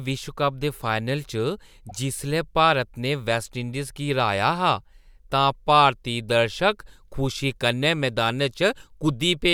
विश्व कप दे फाइनल च जिसलै भारत ने वैस्टइंडीज गी र्‌हाया हा तां भारती दर्शक खुशी कन्नै मदान च कुद्दी पे